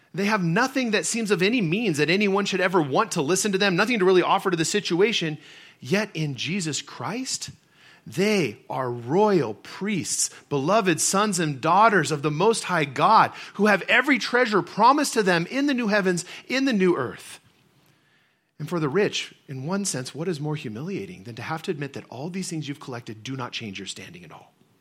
They have nothing that seems of any means that anyone should ever want to listen to them, nothing to really offer to the situation. Yet in Jesus Christ, they are royal priests, beloved sons and daughters of the Most High God, who have every treasure promised to them in the new heavens, in the new earth. And for the rich, in one sense, what is more humiliating than to have to admit that all these things you've collected do not change your standing at all?